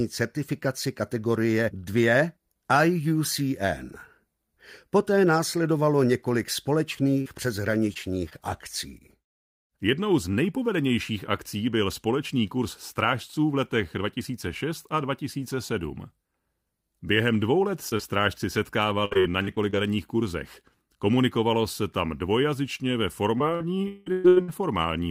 certifikaci kategorie 2 IUCN. Poté následovalo několik společných přeshraničních akcí. Jednou z nejpovedenějších akcí byl společný kurz strážců v letech 2006 a 2007. Během dvou let se strážci setkávali na několika denních kurzech – Komunikovalo se tam dvojazyčně ve formální i ryze neformální